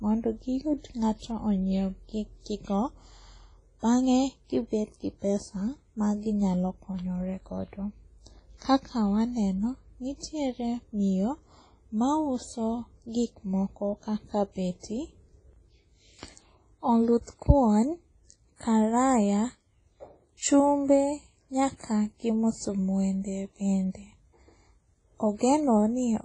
mondo giyud ng'ato onyieu gikgigo bang'e kibetgi pesa maginyalo konyore godo. Kaka waneno nitiere miyo mauso gikmoko kaka beti, oludh kuon, karaya, chumbe nyaka gi musumwende bende. Ogeno ni